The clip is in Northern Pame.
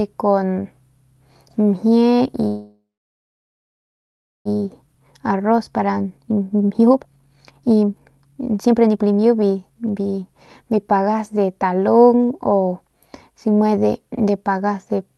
te kun mjie y arroz para mjiujup y siempre nip lami biu bi bi pagas de talung o ru pagas de